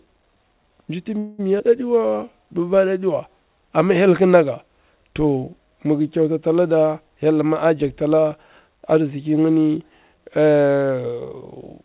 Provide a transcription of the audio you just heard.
mjiti maya ɗa aɗiwa babbaɗa aɗiwa, amma hyel ƙi nalaga, to mi gir kyauta ta alada hyel nima ta jaktala arziki ngini